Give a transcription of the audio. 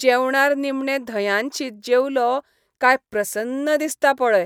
जेवणार निमणे धंयान शीत जेवलों कांय प्रसन्न दिसता पळय.